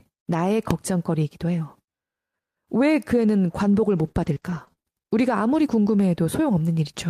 나의 걱정거리이기도 해요. 왜 그 애는 관복을 못 받을까? 우리가 아무리 궁금해해도 소용없는 일이죠.